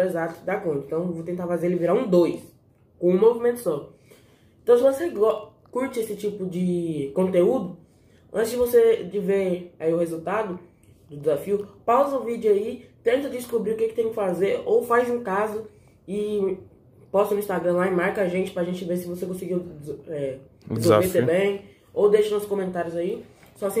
exato da conta. Então, vou tentar fazer ele virar um 2, com um movimento só. Então, se você curte esse tipo de conteúdo, antes de você de ver aí o resultado do desafio, pausa o vídeo aí, tenta descobrir o que, que tem que fazer, ou faz um caso e posta no Instagram lá e marca a gente pra gente ver se você conseguiu é, resolver bem ou deixa nos comentários aí. Só se